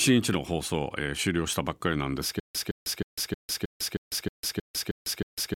日の放送、えー、終了したばっかりなんですけ